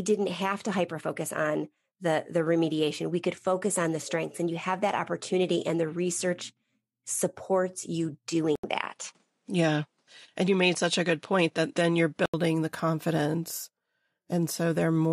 didn't have to hyper focus on the the remediation we could focus on the strengths and you have that opportunity and the research supports you doing that yeah and you made such a good point that then you're building the confidence and so they're